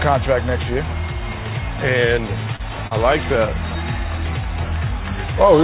contract next year. And I like that. Oh,